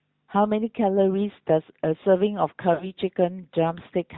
how many calories does a serving of Curry Chicken Drumstick